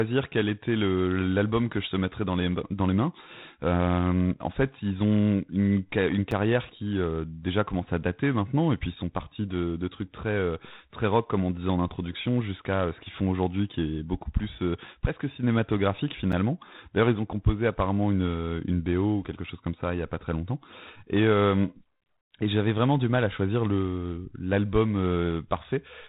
choisir quel était le, l'album que je te mettrais dans les, dans les mains. Euh, en fait, ils ont une, une carrière qui euh, déjà commence à dater maintenant, et puis ils sont partis de, de trucs très, euh, très rock, comme on disait en introduction, jusqu'à ce qu'ils font aujourd'hui, qui est beaucoup plus euh, presque cinématographique finalement. D'ailleurs, ils ont composé apparemment une, une BO ou quelque chose comme ça il y a pas très longtemps. Et et j'avais vraiment du mal à choisir le l'album euh, parfait.